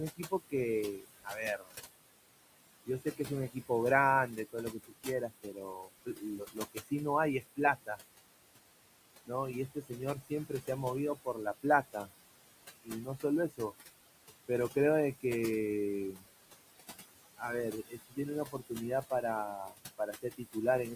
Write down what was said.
equipo que, a ver, yo sé que es un equipo grande, todo lo que tú quieras, pero lo, que sí no hay es plata, ¿no? Y este señor siempre se ha movido por la plata. Y no solo eso, pero creo de que, a ver, eso tiene una oportunidad para, ser titular en